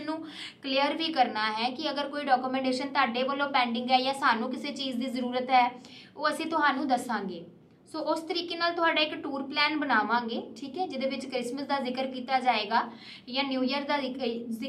ਨੂੰ ਕਲੀਅਰ ਵੀ ਕਰਨਾ ਹੈ ਕਿ ਅਗਰ ਕੋਈ ਡਾਕੂਮੈਂਟੇਸ਼ਨ ਤੁਹਾਡੇ ਵੱਲੋਂ ਪੈਂਡਿੰਗ ਹੈ ਜਾਂ ਸਾਨੂੰ ਕਿਸੇ ਚੀਜ਼ ਦੀ ਜ਼ਰੂਰਤ ਹੈ ਉਹ ਅਸੀਂ ਤੁਹਾਨੂੰ ਦੱਸਾਂਗੇ ਸੋ ਉਸ ਤਰੀਕੇ ਨਾਲ ਤੁਹਾਡਾ ਇੱਕ ਟੂਰ ਪਲਾਨ ਬਣਾਵਾਂਗੇ ਠੀਕ ਹੈ ਜਿਹਦੇ ਵਿੱਚ ਕ੍ਰਿਸਮਸ ਦਾ ਜ਼ਿਕਰ ਕੀਤਾ ਜਾਏਗਾ ਜਾਂ ਨਿਊ ਇਅਰ ਦਾ ਜ਼ਿਕਰ